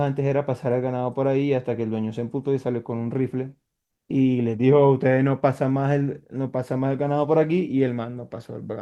antes era pasar el ganado por ahí hasta que el dueño se emputó y salió con un rifle y les dijo, ustedes no pasan más el, no pasan más el ganado por aquí y el man no pasó el